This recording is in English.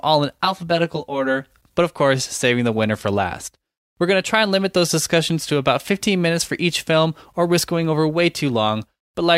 all in alphabetical order, but of course, saving the winner for last. We're going to try and limit those discussions to about 15 minutes for each film, or risk going over way too long, but likely